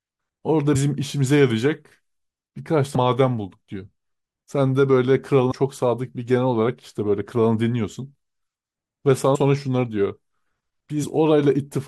Orada bizim işimize yarayacak birkaç maden bulduk diyor. Sen de böyle kralına çok sadık bir genel olarak işte böyle kralını dinliyorsun. Ve sana sonra şunları diyor. Biz orayla ittifak